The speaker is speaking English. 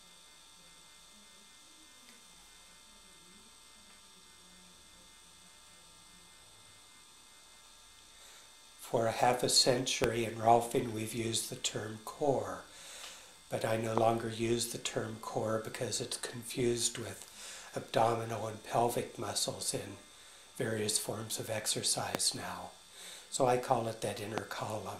For a half a century in Rolfing, we've used the term core, but I no longer use the term core because it's confused with abdominal and pelvic muscles in various forms of exercise now. So I call it that inner column.